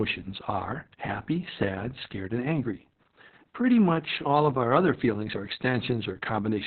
emotions are happy, sad, scared, and angry. Pretty much all of our other feelings are extensions or combinations